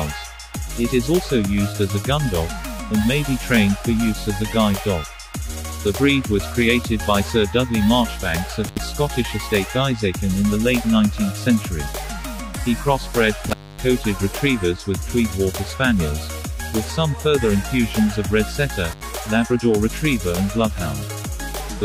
It is also used as a gun dog, and may be trained for use as a guide dog. The breed was created by Sir Dudley Marjoribanks at Scottish estate Guisachan in the late 19th century. He crossbred flat-coated retrievers with Tweedwater Spaniels, with some further infusions of Red Setter, Labrador Retriever and Bloodhound. The